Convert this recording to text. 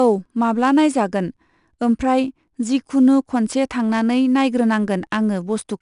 माब्ला नायजागोन? ओमफ्राय जिखुनु खनसे थांनानै नायग्रोनांगोन आङो बस्तुखौ।